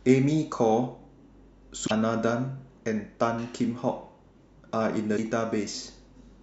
Amy Khor Anandan and Tan Kheam Hock Are in The Database